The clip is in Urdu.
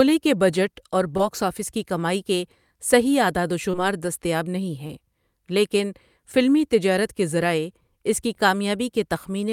شعلے کے بجٹ اور باکس آفس کی کمائی کے صحیح اعداد و شمار دستیاب نہیں ہیں، لیکن فلمی تجارت کے ذرائع اس کی کامیابی کے تخمینے